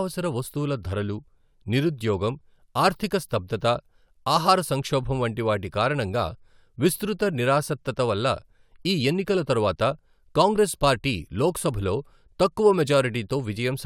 వస్తువుల ధరలు, నిరుద్యోగం, ఆర్థిక స్తబ్దత, ఆహార సంక్షోభం వంటి వాటి కారణంగా విస్తృత నిరాసక్తత వల్ల ఈ ఎన్నికల తరువాత కాంగ్రెస్ పార్టీ లోక్సభలో తక్కువ మెజారిటీతో విజయం